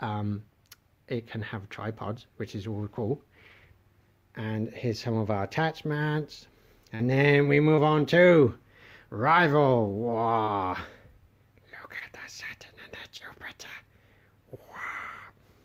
um, it can have tripods which is all cool and here's some of our attachments and then we move on to Rival. war. Look at the Saturn and the Jupiter.